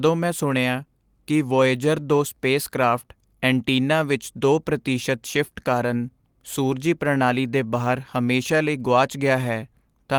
ਮੈਂ ਸੁਣਿਆ ਕੀ ਵੋਏਜਰ ਦੋ ਸਪੇਸ ਕਰਾਫ਼ਟ ਐਂਟੀਨਾ ਵਿੱਚ ਦੋ ਪ੍ਰਤੀਸ਼ਤ ਸ਼ਿਫਟ ਕਾਰਨ ਸੂਰਜੀ ਪ੍ਰਣਾਲੀ ਦੇ ਬਾਹਰ ਹਮੇਸ਼ਾ ਲਈ ਗੁਆਚ ਗਿਆ ਹੈ ਤਾਂ